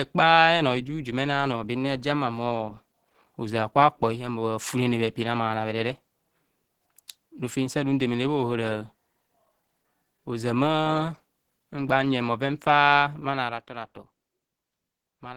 Bhaekpa enoe jujumene anoo bhenna bhajiene bhahuolo hozaa kwa kpai ma funene blepir amana mere re rofem sa rudamana bha ohara. Ozamaa mgba nyeng bhovon faa bhanro arato rato. Bhamaing